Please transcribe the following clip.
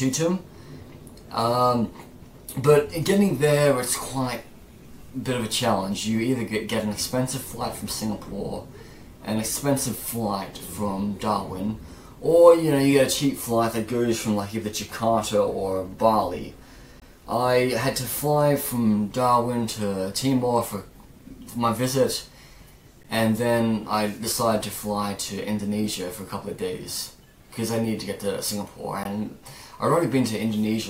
Tetum, um, but getting there it's quite a bit of a challenge. You either get, get an expensive flight from Singapore, an expensive flight from Darwin, or you know you get a cheap flight that goes from like either Jakarta or Bali. I had to fly from Darwin to Timor for my visit, and then I decided to fly to Indonesia for a couple of days because I needed to get to Singapore, and I'd already been to Indonesia